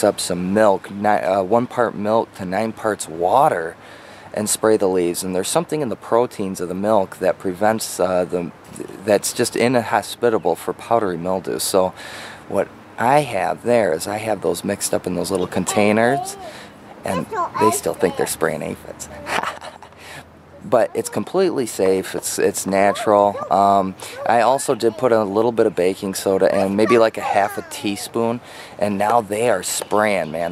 up some milk, uh, one part milk to nine parts water, and spray the leaves. And there's something in the proteins of the milk that prevents uh, the that's just inhospitable for powdery mildew. So what I have there is I have those mixed up in those little containers, and they still think they're spraying aphids. but it's completely safe. It's it's natural. Um, I also did put a little bit of baking soda and maybe like a half a teaspoon, and now they are spraying, man.